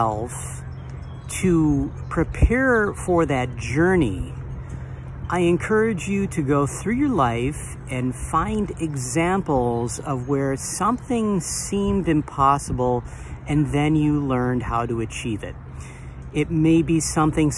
to prepare for that journey, I encourage you to go through your life and find examples of where something seemed impossible and then you learned how to achieve it. It may be something